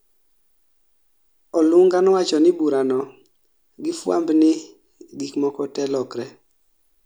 olubga nowachoni burano gi fwamb ni gikmoko te lokre